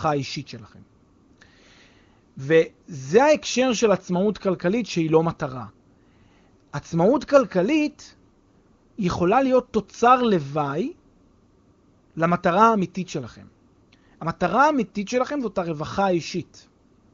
האישית שלכם. וזה ההקשר של עצמאות כלכלית שהיא לא מטרה. עצמאות כלכלית יכולה להיות תוצר לוואי למטרה האמיתית שלכם. המטרה האמיתית שלכם זאת הרווחה האישית.